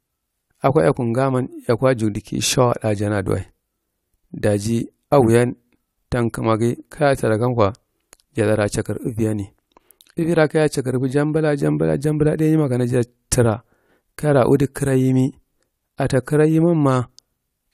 akwa eyeku ngaman, eyeku ajugdiki shawa gajan aduwa baji, a hawuan, tang kamagi ka taragamkwa jadara cakar aviyami zvira kaya cakargi, jam bala, jambala, jambala dainyi makana ja tara ka ara udi kara imi, ta kara imiyanma,